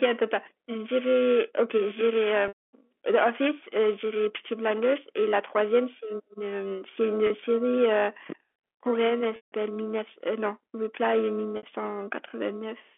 ok, attends, attends. Je dirais, ok, je dirais The Office, euh, je dirais Peaky Blinders, et la troisième, c'est une, euh, c'est une série euh, coréenne, elle s'appelle 19... euh, non, Reply 1989,